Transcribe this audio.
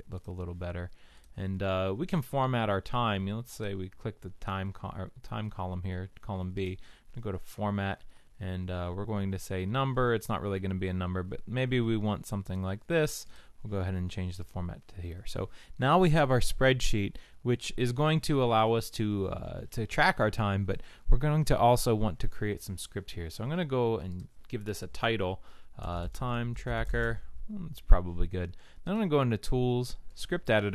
it look a little better. And uh, we can format our time. You know, let's say we click the time, time column here, column B. I'm going to go to Format, and uh, we're going to say number. It's not really going to be a number, but maybe we want something like this. We'll go ahead and change the format to here. So now we have our spreadsheet, which is going to allow us to uh, to track our time, but we're going to also want to create some script here. So I'm going to go and give this a title, uh, time tracker. Hmm, it's probably good. Then I'm going to go into Tools, Script Editor